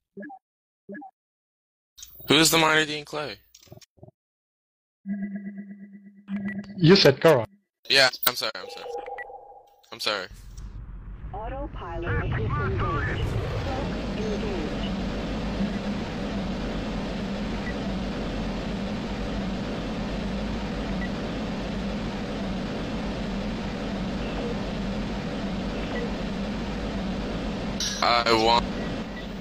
Who's the minor Dean Clay? You said Kara. Yeah, I'm sorry, I'm sorry. I'm sorry. Autopilot is engaged. engaged. I want. Alright.